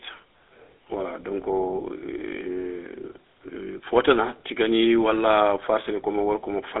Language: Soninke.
ta wala donk fotana tigani, wala fartani komo wogada ko mokho